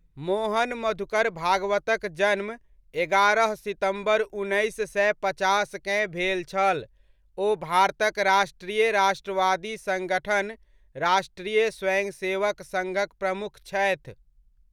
मोहन मधुकर भागवतक जन्म एगारह सितम्बर उन्नैस सए पचासकेँ भेल छल, ओ भारतक राष्ट्रीय राष्ट्रवादी सङ्गठन, राष्ट्रीय स्वयंसेवक सङ्घक प्रमुख छथि।